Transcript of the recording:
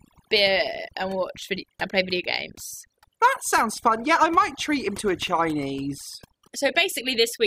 beer and watch video- and play video games. That sounds fun. Yeah, I might treat him to a Chinese. So basically, this week